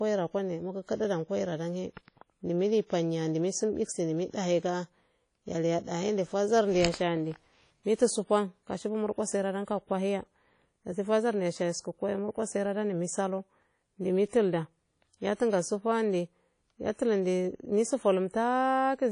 kwaira konne mugkududan koira danne nimili fanya miksin isini mikdahel ga yalmadahen fazarde sha hende mitu sufa kabu murku sera dasi bazar bislo ndu mitulda yatemga sufande yatu linde misu folumtagu